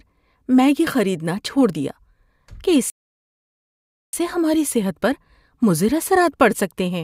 Maggi خریدنا چھوڑ دیا کہ اس سے ہماری صحت پر مضر اثرات پڑ سکتے ہیں۔